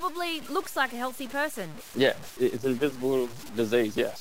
probably looks like a healthy person. Yeah, it's an invisible disease, yes.